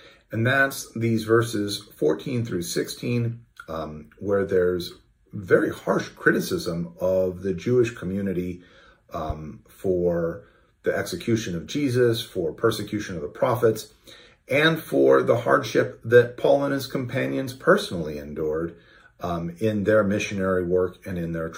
and that's these verses 14 through 16, um, where there's very harsh criticism of the Jewish community um, for the execution of Jesus, for persecution of the prophets and for the hardship that Paul and his companions personally endured um, in their missionary work and in their